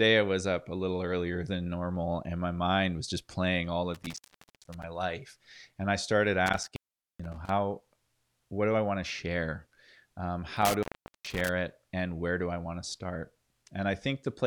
today I was up a little earlier than normal, and my mind was just playing all of my life, and I started how, what do I want to share? Um, how it, and where do I want to start? And I think the